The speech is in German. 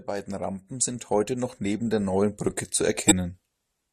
beiden Rampen sind heute noch neben der neuen Brücke zu erkennen.